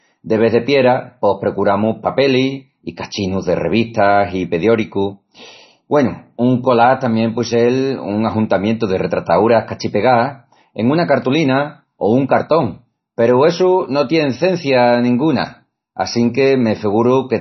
De vés de pieras pos precuramus papelis i cachinus de revistas i pedióricus. Güenu, un collage tamién puei sel un ajuntamientu de retrataúras cachipegás en una cartulina o un cartón peru essu no tien cencia nenguna assinque me feguru que